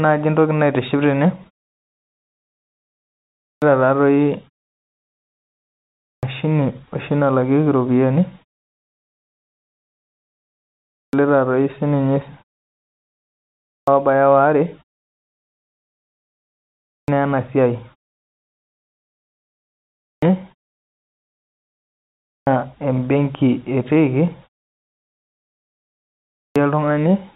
najibentoki naitiship tene emashini nalakieki ropiyani nadolta sinye lewa obaya waare na enasia ene embenki etiiki oltungani